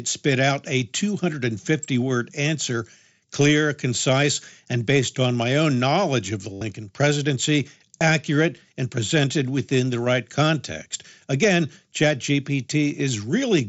spit out a 250 word answer, clear, concise, and based on my own knowledge of the Lincoln presidency, accurate, and presented within the right context. Again, ChatGPT is really